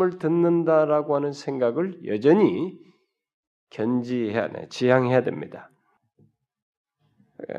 듣는다라고 하는 생각을 여전히 견지해야 해, 지향해야 됩니다. 예,